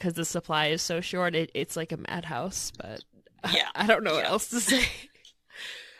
because the supply is so short, it, it's like a madhouse. But yeah, I, I don't know yeah. what else to say.